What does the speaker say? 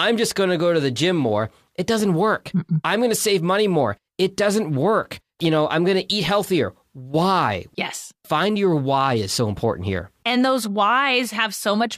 I'm just going to go to the gym more. It doesn't work. Mm-mm. I'm going to save money more. It doesn't work. You know, I'm going to eat healthier. Why? Yes. Find your why is so important here. And those whys have so much